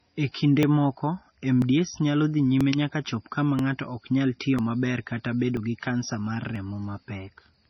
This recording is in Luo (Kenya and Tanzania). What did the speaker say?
E kinde moko, MDS nyalo dhi nyime nyaka chop kama ng�ato ok nyal tiyo maber kata bedo gi kansa mar remo mapek.